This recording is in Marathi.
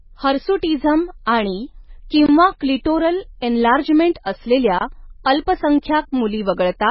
हर्सुटिझम आणि किंवा क्लिटोरल एन्लार्जमेंट असलेल्या अल्पसंख्याक मुली वगळता